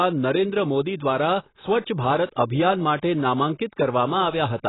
નરેન્દ્ર મોદી દ્વારા સ્વચ્છ ભારત અભિયાન માટે નામાંકિત કરવામાં આવ્યા હતા.